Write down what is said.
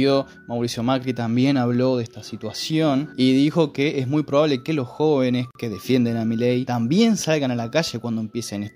Mauricio Macri también habló de esta situación y dijo que es muy probable que los jóvenes que defienden a Milei también salgan a la calle cuando empiecen estas